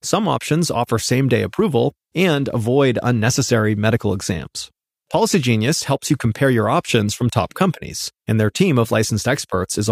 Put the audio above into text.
Some options offer same day approval and avoid unnecessary medical exams. Policy Genius helps you compare your options from top companies, and their team of licensed experts is